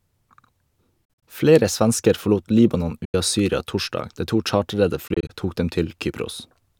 Flere svensker forlot Libanon via Syria torsdag, der to chartrede fly tok dem til Kypros.